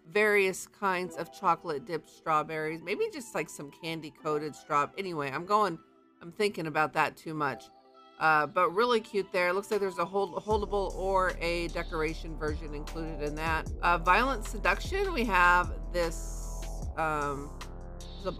Various kinds of chocolate dipped strawberries. Maybe just like some candy coated straw. Anyway, I'm going, I'm thinking about that too much. Uh, but really cute there. Looks like there's a hold holdable or a decoration version included in that. Uh, Violent Seduction, we have this um, the